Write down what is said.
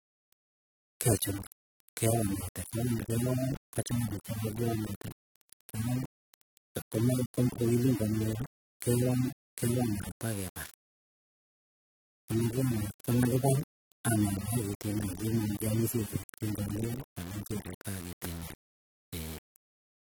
kuchunu keonate koon keon, kochang'a piik chekakionate keon komoe kokilen kwaam negoo. Keon keonat agoi kepar. Konakionat konakipar anai ale kaa ki tinaen kimongen kiale seset kingakeri alen seset kakii kakii tinaen ee.